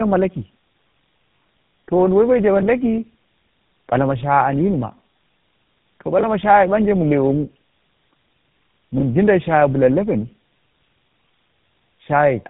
jabma laki, to wunduwai bo jebeni laki bala ma shagha an yilma, to bula ma shagha banje mu leghemu muu jinden shagha bɨlu lɨbeni shaghai